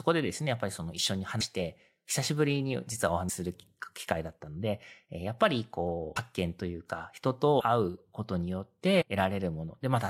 こでですね、やっぱりその一緒に話して、久しぶりに実はお話しする機会だったので、やっぱりこ発見というか、人と会うことによって得られるもの。で、また